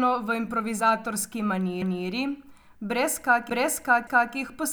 v improvizatorski maniri, brez kakih